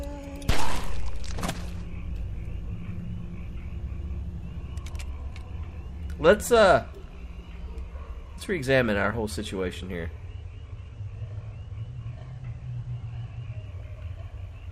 Let's, uh, let's re-examine our whole situation here.